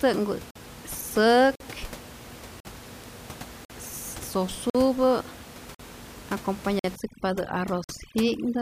nkut säk sosupä acompañatzäkpatä arrozjinkä